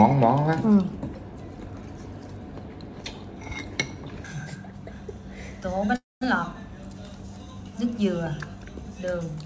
món món á ừ. tổ bánh lọt nước dừa đường